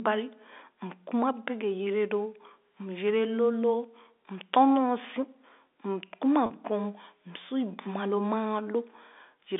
m kum a-bekè yere loo m yere lo lòò m tɔn nor si m kum aguu m su buma lo maa lō yere